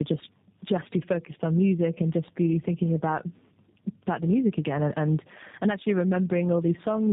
just just be focused on music and just be thinking about about the music again and, and and actually remembering all these songs